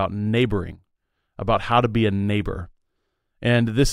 about neighboring, about how to be a neighbor. And this is